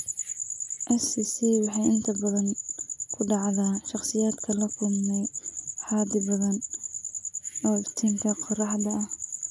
SCC waxay inta badan ku dhacdaa shakhsiyaadka la kulmay xaddi badan oo iftiinka qorraxda ah.